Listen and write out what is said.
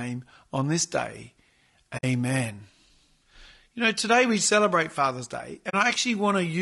name on this day, amen. You know, today we celebrate Father's Day, and I actually want to use